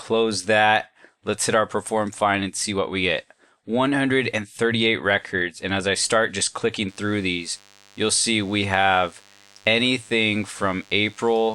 close that, Let's hit our perform find and see what we get. 138 records. And as I start just clicking through these, you'll see we have anything from April,